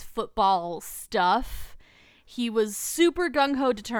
football stuff. He was super gung ho